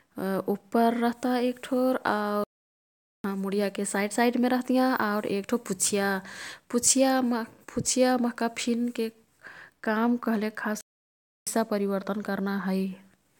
उप्पर रह्ता एक्ठो आऊ यहाँ मुण्डियाके साइड साइड मे रह्तियाँ आउर एक्ठो पुछिया। पुछिया महका फिनके काम कह्लेक खासकर्के दिशा परिवर्तन कर्ना है।